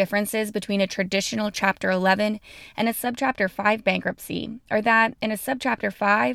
differences between a traditional Chapter 11 and a Subchapter 5 bankruptcy are that in a Subchapter 5,